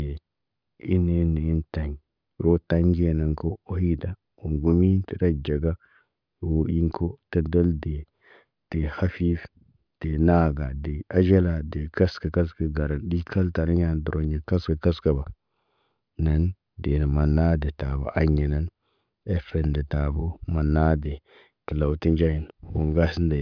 dee, in ni in teɲ. Roo taɲ ge naŋg ko, ohida, wo ŋgomiɲ, tə ɟaga. Wo iŋg ko, taɗ gal de. Te hafif, te naga, de aɟala, de kaskə kaskə garan ɗi kalta tariɲa dəroɲi kaskə kaskaba. Neen de na manaa de tabo aɲ ŋginan. Efen de tabo, manna de. Kəlaw tə nɟen, woo ŋgas ndeya